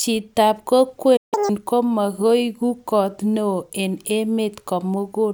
chitab kokwenyu ko mukueku koot ne oo eng emet komugul